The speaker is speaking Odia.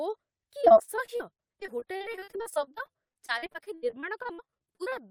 କି ଅସହ୍ୟ ଏ ହୋଟେଲରେ ହେଉଥିବା ଶବ୍ଦ, ଚାରିପାଖେ ନିର୍ମାଣ କାମ ପୂରା